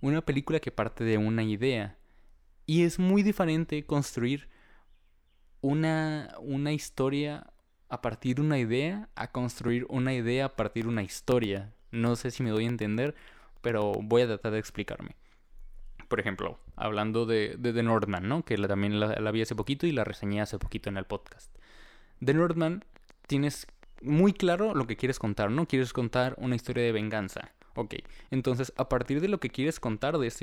una película que parte de una idea. Y es muy diferente construir una, una historia a partir de una idea a construir una idea a partir de una historia. No sé si me doy a entender, pero voy a tratar de explicarme. Por ejemplo, hablando de, de The Nordman, ¿no? Que la, también la, vi hace poquito y la reseñé hace poquito en el podcast. The Nordman, tienes muy claro lo que quieres contar, ¿no? Quieres contar una historia de venganza. Ok, entonces a partir de lo que quieres contar de esta